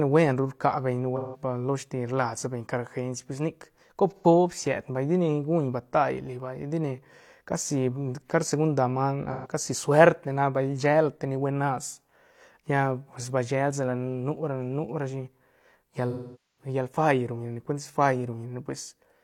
buen ru rca beñ nubuelt ba losh te rlas beñ car agenci pues nic cob- cob siet ne vay ti nic guñ batall nic vay ti ne casi car segunda man casi suert ne nac ne bal ishela te ni buenas lla pues ba ishesala nu ra nu rashi llal- llal fai ruñ ra ne cuentis fai ruñ ra ne pues